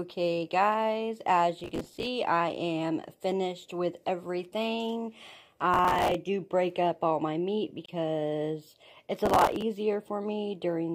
Okay guys, as you can see, I am finished with everything. I do break up all my meat because it's a lot easier for me during